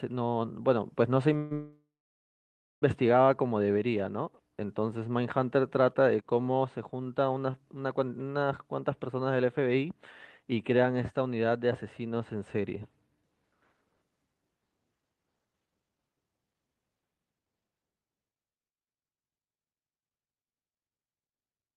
no, bueno, pues no se investigaba como debería, ¿no? Entonces Mindhunter trata de cómo se junta unas, una cuan- unas cuantas personas del FBI y crean esta unidad de asesinos en serie.